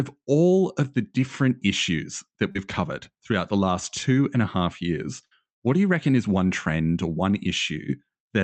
of all of the different issues that we've covered throughout the last two and a half years, what do you reckon is one trend or one issue that